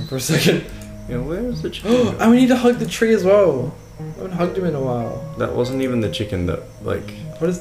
for a second. Yeah, where is the chicken? oh, we need to hug the tree as well. I haven't hugged him in a while. That wasn't even the chicken that, like... What is